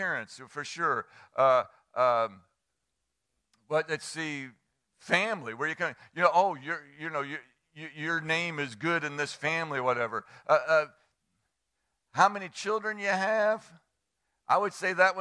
appearance, for sure. Uh, um, but let's see, family, where you coming? You know, oh, you you know, you your name is good in this family, whatever. Uh, uh, how many children you have? I would say that